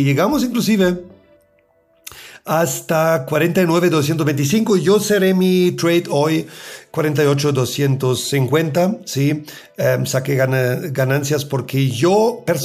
llegamos inclusive hasta 49.225. Yo seré mi trade hoy 48.250. Sí, em, saqué ganancias porque yo